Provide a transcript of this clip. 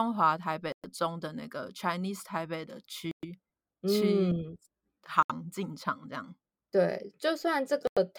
华台北中的那个 Chinese 台北的区区行进场这样。对，就算这个